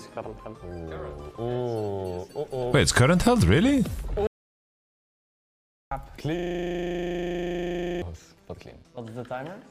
current health. Ooh. Ooh. Ooh. Wait, it's current health, really? Ooh. up. Clean. close, but clean. What's the timer?